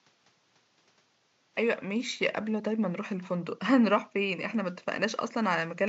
ايوه ماشي قبل طيب ما نروح الفندق هنروح فين احنا ما اتفقناش اصلا على مكان